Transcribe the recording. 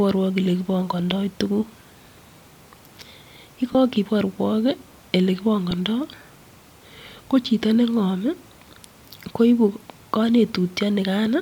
kiborwok ole kipongondoi tukuk. Yekakiborwok ole kipongindoi, ko chito ne ng'om, koibu konetutioni